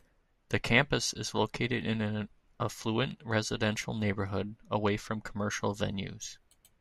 The campus is located in an affluent residential neighborhood away from commercial venues.